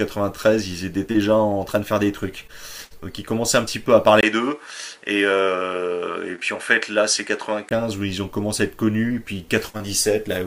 quatre-vingt-treize Ils étaient déjà en train de faire des trucs. euh, qui commençaient un petit peu à parler d'eux. Et, euh, et puis en fait, là, c'est 95 où ils ont commencé à être connus, puis 97, là